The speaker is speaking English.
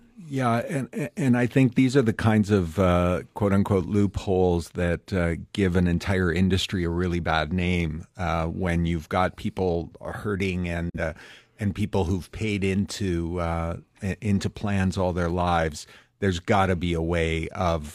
Yeah, and and I think these are the kinds of uh, quote unquote loopholes that uh, give an entire industry a really bad name. Uh, when you've got people hurting and uh, and people who've paid into uh, into plans all their lives, there's got to be a way of